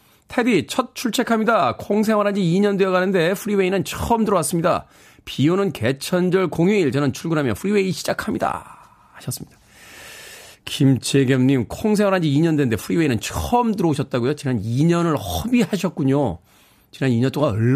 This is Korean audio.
테디 첫 출첵합니다. 콩 생활한 지 2년 되어 가는데 프리웨이는 처음 들어왔습니다. 비 오는 개천절 공휴일 저는 출근하며 프리웨이 시작합니다. 하셨습니다. 김재겸님, 콩 생활한 지 2년 됐는데 프리웨이는 처음 들어오셨다고요? 지난 2년을 허비하셨군요. 지난 2년 동안